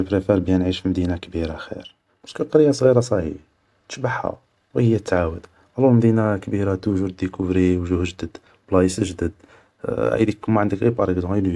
بريفار بيان نعيش في مدينة كبيرة خير بارسكو قرية صغيرة تشبعها غي هي تتعاود الور مدينة كبيرة توجور ديكوفري وجوه جدد بلايص جدد هاياديك كيما عندك غي بار ايكزومبل كيما